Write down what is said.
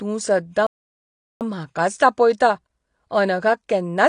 तूं सद्दां म्हाकाच तापयता, अनघाक केन्नाच